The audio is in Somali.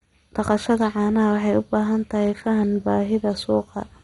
Dhaqashada caanaha waxay u baahan tahay faham baahida suuqa.